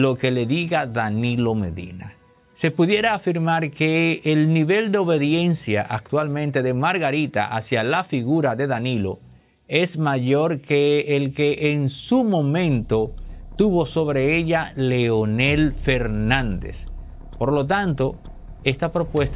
lo que le diga Danilo Medina. Se pudiera afirmar que el nivel de obediencia actualmente de Margarita hacia la figura de Danilo es mayor que el que en su momento tuvo sobre ella Leonel Fernández. Por lo tanto, esta propuesta